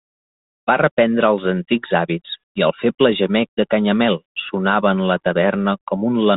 Va reprendre els antics hàbits, i el feble gemec de Canyamel sonava en la taverna com un